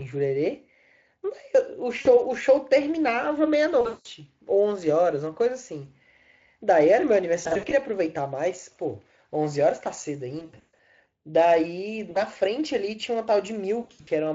em Jurerê. Eu- O show, o show terminava meia-noite, onze horas, uma coisa assim. Daí era meu aniversário, eu queria aproveitar mais. Pô, 11 horas tá cedo ainda. Daí, frente ali, tinha uma tal de Milk, que era